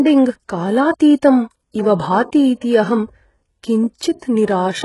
कालातीतम् इव भातीति अहं किञ्चित् निराशः